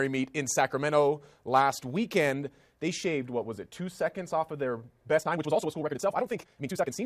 meet in Sacramento last weekend. They shaved, what was it, two seconds off of their best time, which was also a school record itself. I don't think, I mean, two seconds seems